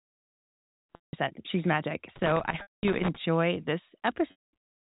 said, she's magic. So I hope you enjoy this episode.